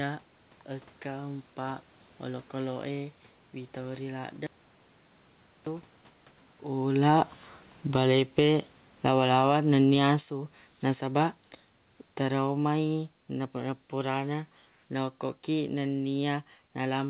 Iya engka empa olokoloq e witori laddeq ula balepeq lawa lawa nennia asu nasabaq trauma i purana naokko kiq nennia nalampaq